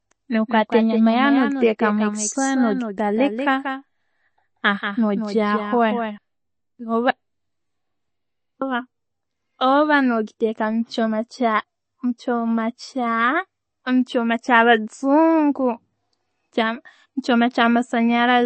no'kwata enyama yaawe, no'gi tekamu ekisuura, Ogitaliika no gyahura orba no giteka mukyoma kyabajungu, mukyoma e'kyamasanyarazi.